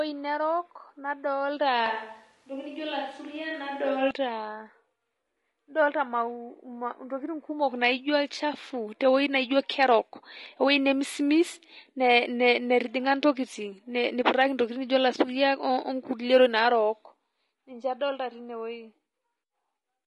ewueji narok nadoolta intokitin naaijio ilasuriak nadolita mau intokitin naajio olchafu laijio kerok ewueji nemisimis netijing'a intokitin niputaki intokitin naaijio ilasuriak onkulie tokitin naarok ninche adolita tine wueji.